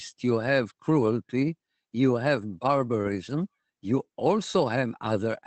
you have cruelty, you have barbarism, you also have other